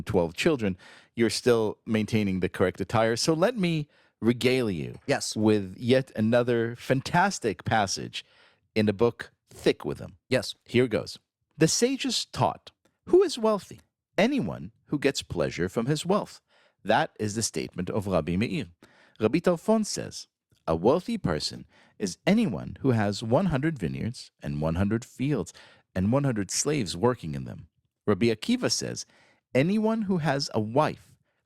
children, you're still maintaining the correct attire. So let me regale you yes. with yet another fantastic passage in the book Thick with Him. Yes. Here goes. The sages taught who is wealthy? Anyone who gets pleasure from his wealth. That is the statement of Rabbi Meir. Rabbi Tarfon says, a wealthy person is anyone who has 100 vineyards and 100 fields and 100 slaves working in them. Rabbi Akiva says, anyone who has a wife